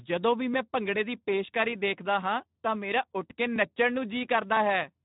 ਜਦੋਂ ਵੀ ਮੈਂ ਭੰਗੜੇ ਦੀ ਪੇਸ਼ਕਾਰੀ ਦੇਖਦਾ ਹਾਂ ਤਾਂ ਮੇਰਾ ਉੱਠ ਕੇ ਨੱਚਣ ਨੂੰ ਜੀ ਕਰਦਾ ਹੈ।